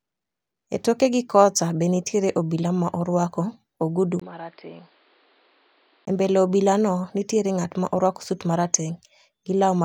E toke gikocha be nitiere obila ma orwako ogudu marateng',e mbele obilano, nitiere ng'at ma orwako sut marateng' gi law